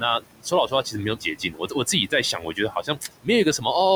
那说老实话，其实没有捷径。我我自己在想，我觉得好像 没有一个什么哦，